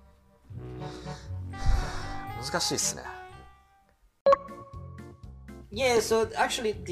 難しいっすね Yeah, so actually